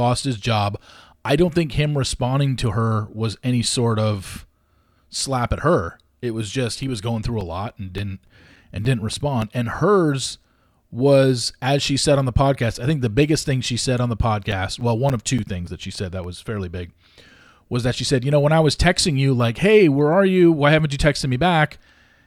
lost his job. I don't think him responding to her was any sort of slap at her. It was just he was going through a lot and didn't and didn't respond. And hers was as she said on the podcast i think the biggest thing she said on the podcast well one of two things that she said that was fairly big was that she said you know when i was texting you like hey where are you why haven't you texted me back